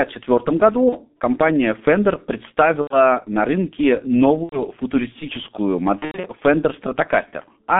году компания Fender представила на рынке новую футуристическую модель Fender Stratocaster, а